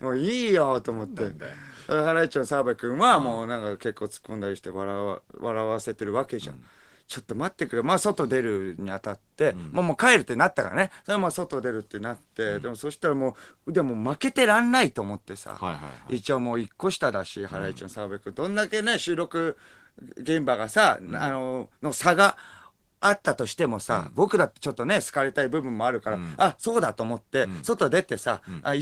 もういいよと思って。ハライチの澤部君はもうなんか結構突っ込んだりして笑わ笑わせてるわけじゃん、ちょっと待ってくれまあ外出るにあたって、うん、もうもう帰るってなったからねそれも外出るってなって、うん、でもそしたらもうでも負けてらんないと思ってさ、はいはいはい、一応もう一個下だし原ライチの澤部君どんだけね収録現場がさ、うん、あのの差があったとしてもさ、僕だってちょっとね好かれたい部分もあるから、あそうだと思って、外出てさ、あい